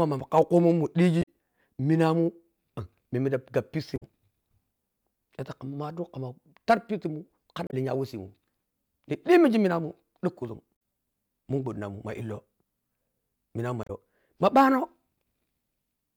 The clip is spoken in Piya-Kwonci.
mamun khaukhumun mundhig minamun memme tagabapesi ta to khamma watu mun sad pesimun kharama lenyha wah pesimun nighimmigi minamun dhe khusum mungbwadhinanu ma illoh minamun ma illoh ma bwanoh